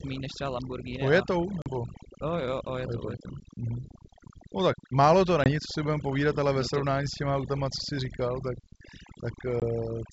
méně než třeba Lamborghini. Pojetou a... nebo? O jo, o, je, je to, to, je to. Mm-hmm. No tak málo to není, co si budeme povídat, ale ve no srovnání s těma autama, co si říkal, tak, tak uh,